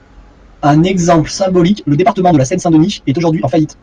Un exemple symbolique, le département de la Seine-Saint-Denis est aujourd’hui en faillite.